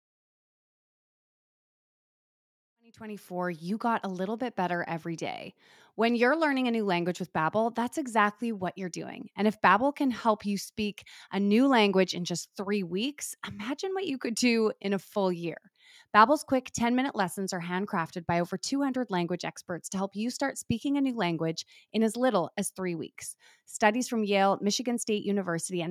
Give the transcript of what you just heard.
our center. What if in 2024 you got a little bit better every day? When you're learning a new language with Babbel, that's exactly what you're doing. And if Babbel can help you speak a new language in just 3 weeks, imagine what you could do in a full year. Babbel's quick 10-minute lessons are handcrafted by over 200 language experts to help you start speaking a new language in as little as 3 weeks. Studies from Yale, Michigan State University, and